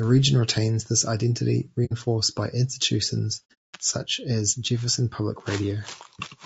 region retains this identity reinforced by institutions such as Jefferson Public Radio.